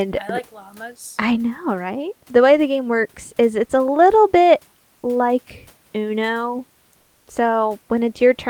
And I like llamas. I know, right? The way the game works is it's a little bit like Uno. So when it's your